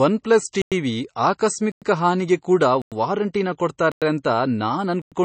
one plus TV ಆಕಸ್ಮಿಕ ಹಾನಿಗೆ ಕೂಡ ವಾರಂಟಿನ ಕೊಡ್ತಾರೆ ಅಂತ ನಾನ್